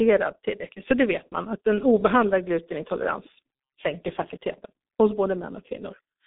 studerad tillräckligt, så det vet man, att en obehandlad glutenintolerans sänker fertiliteten hos både män och kvinnor.